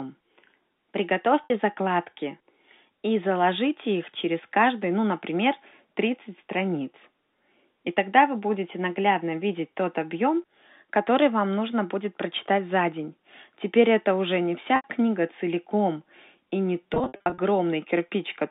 Приготовьте закладки и заложите их через каждый, ну, например, 30 страниц. И тогда вы будете наглядно видеть тот объем, который вам нужно будет прочитать за день. Теперь это уже не вся книга целиком и не тот огромный кирпич,